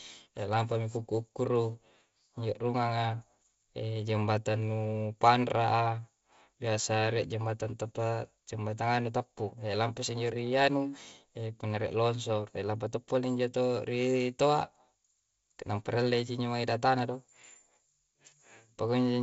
Lampa mi ku ukku'-ukkuru injo a'runganga, ejembatang nu panra'a. Biasa rie jembatang tappa, jembatang anu tappu. Elampasse injo ri anu, epunna rie lonsor, elampa to' pole injo to ri toa'. Nampa rialle ji injo mange datana do. Pakunjo ji